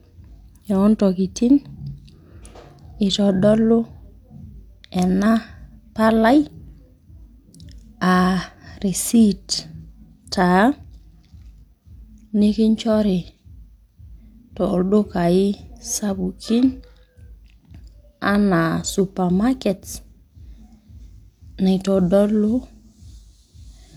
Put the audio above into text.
ontokiting itodolu ena palai, ah risiit taa nikinchori toldukai sapukin, anaa supermarket, naitodolu